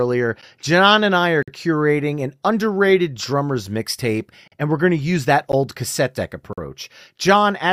earlier, Jon and I are curating an underrated drummer's mixtape, and we're going to use that old cassette deck approach. Jon, as